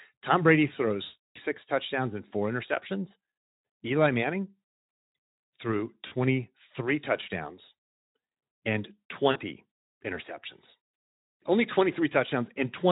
Tom Brady throws 36 touchdowns and four interceptions. Eli Manning threw 23 touchdowns and 20 interceptions. Only 23 touchdowns and 20